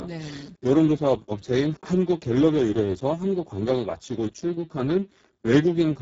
네. 여론조사 업체인 한국 갤럽에 의뢰해서 한국 관광을 마치고 출국하는 외국인